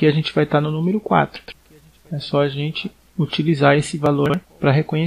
a gente vai estar no número 4. É só a gente utilizar esse valor para reconhecer